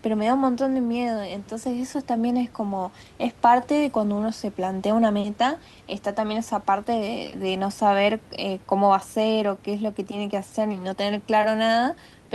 pero me da un montón de miedo. Entonces eso también es como, es parte de cuando uno se plantea una meta, está también esa parte de, de no saber eh, cómo va a ser o qué es lo que tiene que hacer y no tener claro nada,